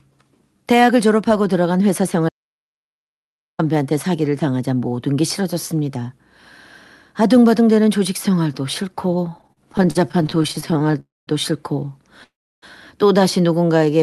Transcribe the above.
대학을 졸업하고 들어간 회사 생활 선배한테 사기를 당하자 모든 게 싫어졌습니다. 아둥바둥대는 조직 생활도 싫고 번잡한 도시 생활도 싫고 또다시 누군가에게